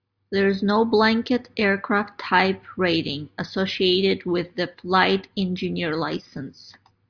There is no blanket aircraft type rating associated with the flight engineer licence.